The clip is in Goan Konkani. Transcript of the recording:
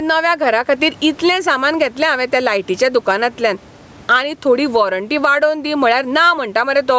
नव्या घराखातीर इतलें सामान घेतलें हावें त्या लायटीच्या दुकानांतल्यान. आनी थोडी वॉरंटी वाडोवन दी म्हळ्यार ना म्हणटा मरे तो.